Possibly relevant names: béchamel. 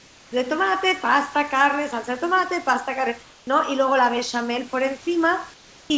de tomate, pasta, carne, salsa de tomate, pasta, carne, ¿no? Y luego la bechamel por encima y